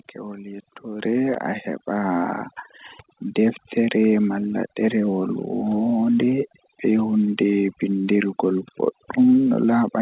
you note, naatude joomde kadi aɗa miijo. Tawi daɗe e keewal, sabu tigi tawi no kadiɗo, ko aɗa miijo e hoore. Jooɗi hoore nder bayyinande, ko goɗɗum, ngam njamaaji ngal. Wowi e gollal gonnugo, foti waawugol fiɗɗirde. Naftu goonga